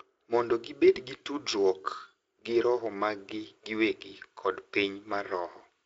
mondo gibed gi tudruok gi roho maggi giwegi kod piny mar roho.